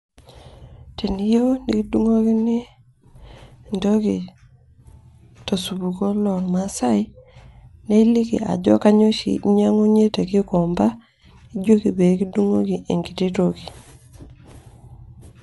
teniyieu nikidung'okini entoki tosupuko loormaasae naa ijoki entoki oshi ninyiang'unye te gikomba, nijoki mikitudung'oki enkiti toki.